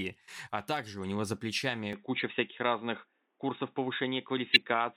а также у него за плечами куча всяких разных курсов повышения квалификации